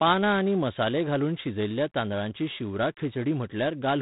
पानां आनी मसाले घालून शिजयल्ल्या तांदळांची शिवराक खिचडी म्हटल्यार गाल्हु.